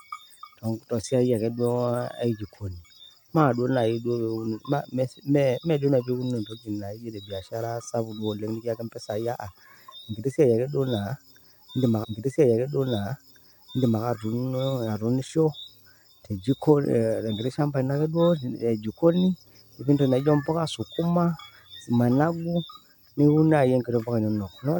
mme duo naaji pee uni , mme mme duo naaji pee iun entoki naijo ene biashara sapuk duo oleng nikiyaki mpisai aaa. Enkiti ake siai naa idim atuuno atuunisho te jiko enkiti shamba ake duo ino e jikoni niun naaji nkuti puka, sukuma, managu niun naaji nkuti puka inonok.